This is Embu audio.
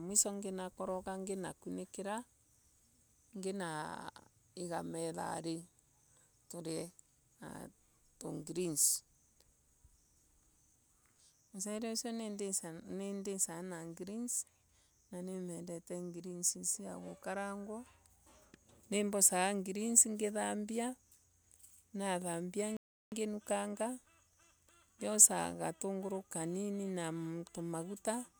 mwiso nginakoroga nginakunikira ngina iga methori tuire na tugreens mucere usio nindisaga na greens nimendete greesn sia gukaranawa. Nimbosaga greens ngithambia. nginukanga ngiosa gitunguu kinini na tumaguta.